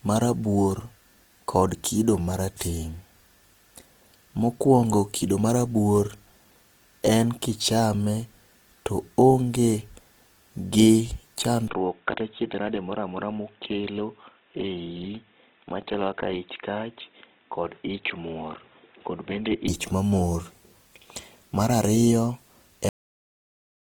marabuor kod kido marateng'. Mokwongo kido marabuor en kichame to onge gi chandruok kata achiedh nade moramora mokelo e iyi machalo kaka ich kach kod ich muor kod bende ich mamor. Mar ariyo